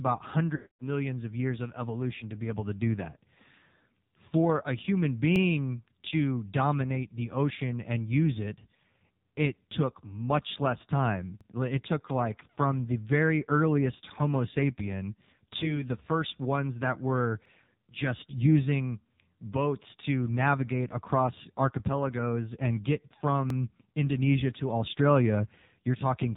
about hundreds millions of years of evolution to be able to do that. For a human being to dominate the ocean and use it, it took much less time. It took like from the very earliest Homo sapien the first ones that were just using boats to navigate across archipelagos and get from Indonesia to Australia, you're talking